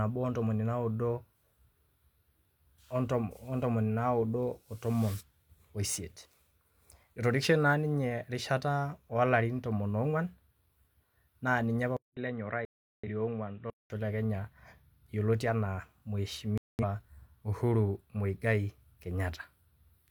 nabo ontomoni naudo, ontomoni naudo otomon oisiet. Etorikishe naa ninye erishata olarin tomon ong'uan, naa ninye papai lenye orais liong'uan lolosho le Kenya yioloti enaa, mheshimiwa Uhuru Muigai Kenyatta.